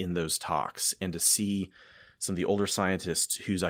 in those talks and to see some of the older scientists whose